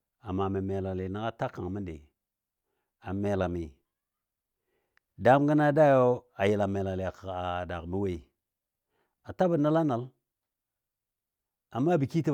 a maa mi melalɨ nənga ta kang məndi melami. Daam gəna daayɔ a yəlam melalɨ a kəga a daa mə woi. A tabɔ nəla nəl, a maabɔ kii təbo